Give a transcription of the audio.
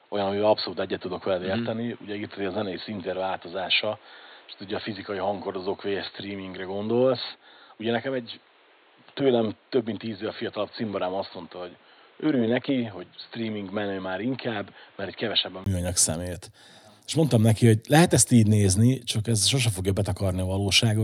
olyan, amivel abszolút egyet tudok veled mhm. érteni. Mm. Ugye itt a zenei szintér változása, és ugye a fizikai hangkorozók vs. streamingre gondolsz. Ugye nekem egy tőlem több mint tíz a fiatalabb cimbarám azt mondta, hogy örülj neki, hogy streaming menő már inkább, mert egy kevesebb a műanyag szemét. És mondtam neki, hogy lehet ezt így nézni, csak ez sose fogja betakarni a valóságot,